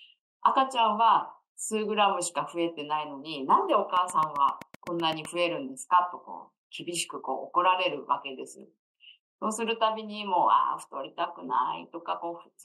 赤ちゃんは数グラムしか増えてないのに、なんでお母さんはこんなに増えるんですかとこう、厳しくこう怒られるわけです。そうするたびにもう、ああ、太りたくないとか、こう、そ